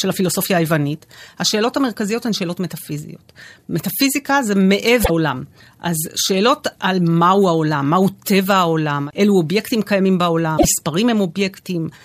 של הפילוסופיה היוונית, השאלות המרכזיות הן שאלות מטאפיזיות. מטאפיזיקה זה מעבר לעולם. אז שאלות על מהו העולם, מהו טבע העולם, אילו אובייקטים קיימים בעולם, מספרים הם אובייקטים,